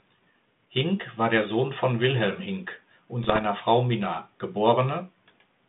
Hinck war der Sohn von Wilhelm Hinck und seiner Frau Minna geb.